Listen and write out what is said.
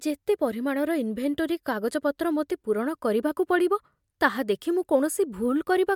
ଯେତେ ପରିମାଣର ଇନ୍‌ଭେଣ୍ଟୋରୀ କାଗଜପତ୍ର ମୋତେ ପୂରଣ କରିବାକୁ ପଡ଼ିବ, ତାହା ଦେଖି ମୁଁ କୌଣସି ଭୁଲ୍ କରିବାକୁ